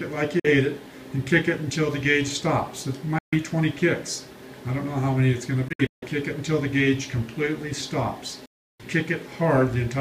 it like you hate it and kick it until the gauge stops. It might be 20 kicks. I don't know how many it's going to be, but kick it until the gauge completely stops. kick it hard the entire